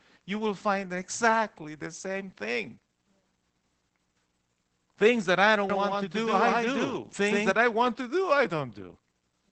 you will find exactly the same thing. Things that I don't want to do, I do. Things that I want to do, I don't do.